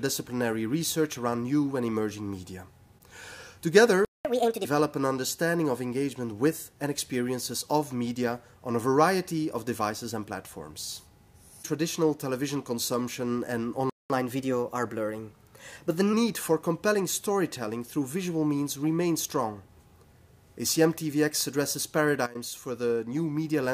interdisciplinary research around new and emerging media. Together, we aim to develop an understanding of engagement with and experiences of media on a variety of devices and platforms. Traditional television consumption and online video are blurring, but the need for compelling storytelling through visual means remains strong ACMTVX addresses paradigms for the new media